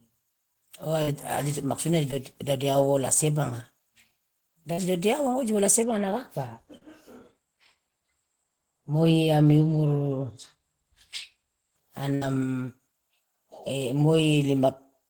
maksudnya idodiawo wola sebanga de aji dodiawo ngoji wola sebanga nagaka moi ami umur moi